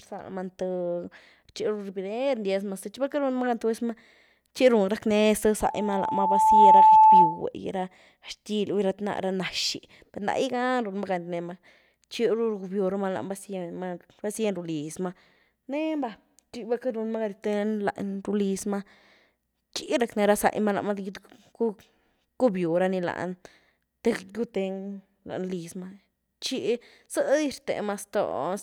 rzamaa tïé, chiru rbieré ztïé, chi bal queity runmaa gan tuz ma chi rac' né zaímaa lamaa gíé ra get bihue ga, ra gaxtily gula lad ná ra nazhi, per ndai'í gan runmaa gan ríenemaa chi rdubiuramaa lan baziemaa, bazién rúlizmaa, nenyën bá, bal queity runmaa gan ryuten lanyí lizmaa chi rac' né ra zaímaa lamaa té cubiurani lan te gyutèn lanyín lizmaa chi ziëdyz rtémaa zton,